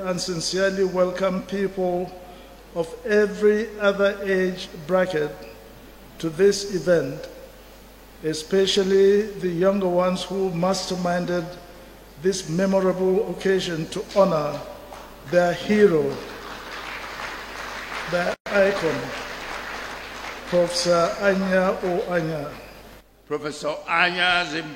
and sincerely welcome people of every other age bracket to this event especially the younger ones who masterminded this memorable occasion to honor their hero, their icon, Professor Anya O. Anya. Professor Anya's